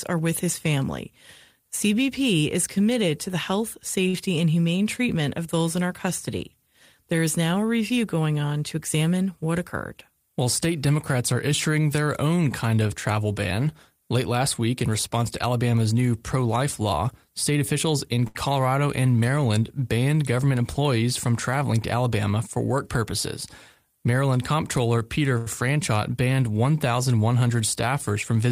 are with his family. CBP is committed to the health, safety, and humane treatment of those in our custody. There is now a review going on to examine what occurred. While state Democrats are issuing their own kind of travel ban, Late last week, in response to Alabama's new pro life law, state officials in Colorado and Maryland banned government employees from traveling to Alabama for work purposes. Maryland Comptroller Peter Franchot banned 1,100 staffers from